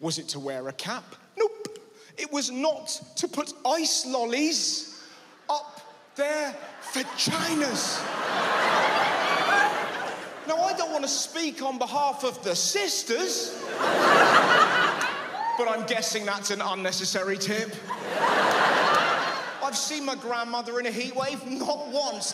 Was it to wear a cap? Nope. It was not to put ice lollies up their vaginas. now, I don't want to speak on behalf of the sisters, but I'm guessing that's an unnecessary tip. I've seen my grandmother in a heatwave not once.